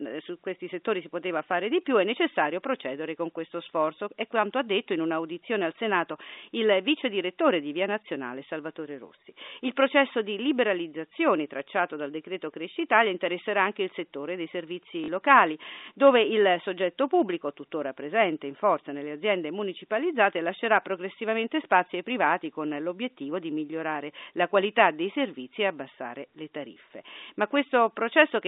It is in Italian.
eh, su questi settori si poteva fare di più, è necessario procedere con questo sforzo. È quanto ha detto in un'audizione al Senato il vice direttore di Via Nazionale Salvatore Rossi. Il processo di liberalizzazioni tracciato dal decreto Cresci Italia interesserà anche il settore dei servizi locali, dove il soggetto pubblico, tuttora presente, presente in forza nelle aziende municipalizzate lascerà progressivamente spazio ai privati con l'obiettivo di migliorare la qualità dei servizi e abbassare le tariffe. Ma questo processo che